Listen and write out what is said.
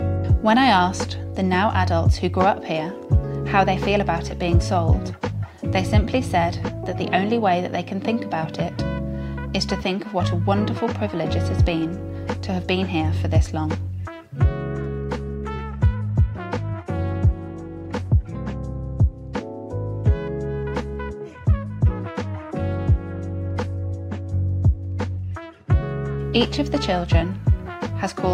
When I asked the now adults who grew up here how they feel about it being sold. They simply said that the only way that they can think about it is to think of what a wonderful privilege it has been to have been here for this long. Each of the children has called